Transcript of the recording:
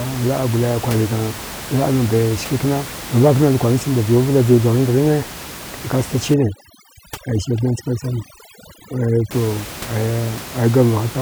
a laəa gole, kwarika kwarika laəmbai skikna avakna kwagichanda juwava dajuwa dghiune kaəsta chine aya sirna chansana aya to aya gamvaha